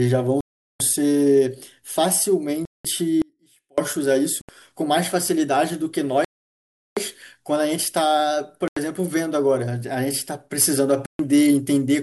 já vão ser facilmente expostos a isso com mais facilidade do que nós, quando a gente está, por exemplo, vendo agora, a gente está precisando aprender, entender